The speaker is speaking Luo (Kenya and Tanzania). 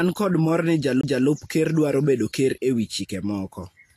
kod mor ni Jalup Ker dwaro bedo Ker e wi chike moko.